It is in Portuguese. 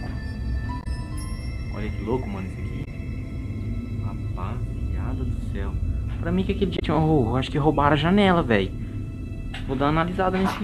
Olha que louco, mano, isso aqui. Rapaziada do céu. Pra mim que aquele dia tinha... Oh, acho que roubaram a janela, velho. Vou dar uma analisada nesse